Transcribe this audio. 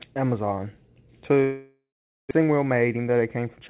Amazon. Two, seem well made, even though they came from